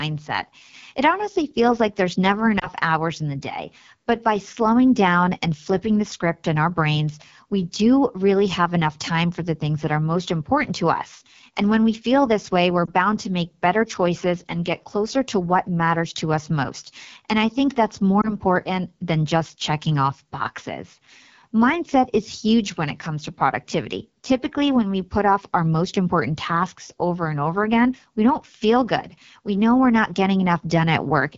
mindset. It honestly feels like there's never enough hours in the day, but by slowing down and flipping the script in our brains, we do really have enough time for the things that are most important to us. And when we feel this way, we're bound to make better choices and get closer to what matters to us most. And I think that's more important than just checking off boxes. Mindset is huge when it comes to productivity. Typically, when we put off our most important tasks over and over again, we don't feel good. We know we're not getting enough done at work,